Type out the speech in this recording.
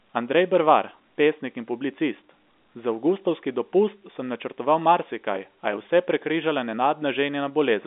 Andrej Brvar, pesnik in publicist: "Za avgustovski dopust sem načrtoval marsikaj, a je vse prekrižala nenadna ženina bolezen.